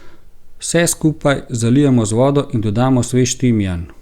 Vse skupaj zalijemo z vodo in dodamo svež timijan.